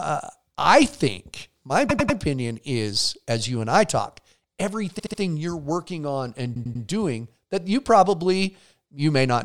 Uh, I think my opinion is, as you and I talked, everything you're working on and doing that you probably, you may not